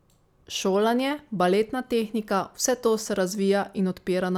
Šolanje, baletna tehnika, vse to se razvija in odpira